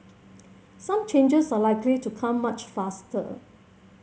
some changes are likely to come much faster